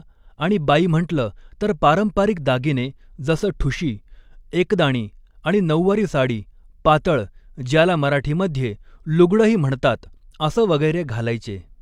आणि बाई म्हंटलं तर पारंपारिक दागिने जसं ठुशी, एकदाणी आणि नऊवारी साडी, पातळ, ज्याला मराठीमध्ये लुगडंही म्हणतात असं वगैरे घालायचे